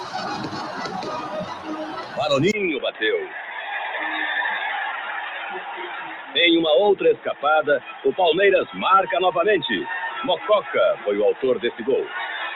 Baroninho bateu. Em uma outra escapada, o Palmeiras marca novamente. Mococa foi o autor desse gol.